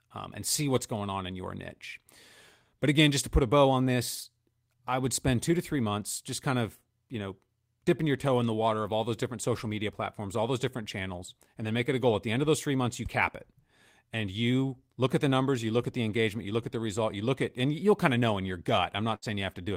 um, and see what's going on in your niche. But again, just to put a bow on this, I would spend two to three months just kind of, you know, dipping your toe in the water of all those different social media platforms, all those different channels, and then make it a goal. At the end of those three months, you cap it and you look at the numbers, you look at the engagement, you look at the result, you look at, and you'll kind of know in your gut. I'm not saying you have to do a